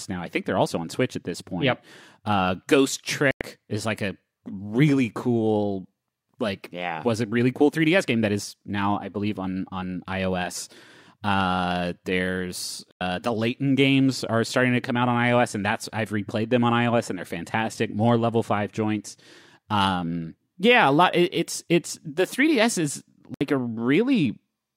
now. I think they're also on Switch at this point. Yep. Uh, Ghost Trick is like a really cool like yeah. was a really cool 3DS game that is now I believe on on iOS. Uh, there's uh, the Layton games are starting to come out on iOS, and that's I've replayed them on iOS, and they're fantastic. More level five joints. Um, yeah, a lot. It, it's it's the 3DS is like a really